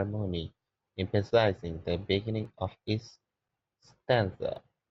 harmony emphasising the beginning of each stanza.